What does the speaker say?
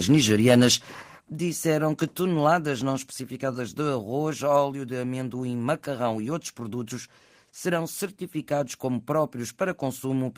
nigerianas disseram que toneladas não especificadas de arroz, óleo de amendoim, macarrão e outros produtos serão certificados como próprios para consumo